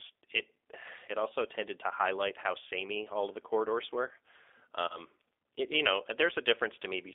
just it it also tended to highlight how samey all of the corridors were. Um, it, you know, there's a difference to me